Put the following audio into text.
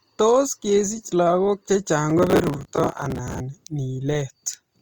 Tos kesiich lagook chechang' ko berurto anan nileet?